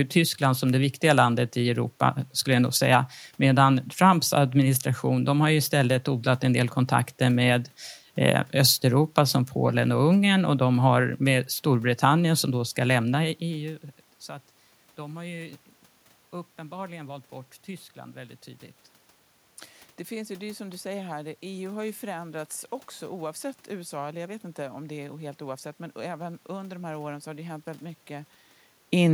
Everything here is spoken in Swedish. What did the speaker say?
ju Tyskland som det viktiga landet i Europa, skulle jag nog säga. Medan Trumps administration, de har ju istället odlat en del kontakter med eh, Östeuropa som Polen och Ungern och de har med Storbritannien som då ska lämna EU. Så att de har ju uppenbarligen valt bort Tyskland väldigt tydligt. Det finns ju, det är som du säger här, EU e har ju förändrats också oavsett USA, eller jag vet inte om det är helt oavsett, men även under de här åren så har det hänt väldigt mycket inom